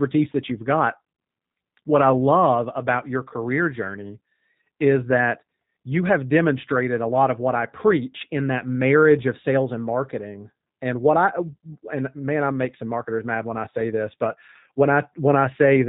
expertise that you've got. What I love about your career journey is that you have demonstrated a lot of what I preach in that marriage of sales and marketing. And what I and man, I make some marketers mad when I say this, but when I when I say